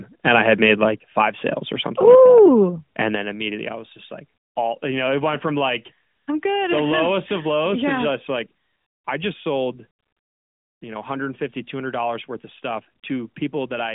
and I had made like five sales or something Ooh. like that. And then immediately I was just like, all you know, it went from like I'm good. The lowest of lows yeah. to just like I just sold, you know, 150 $200 worth of stuff to people that I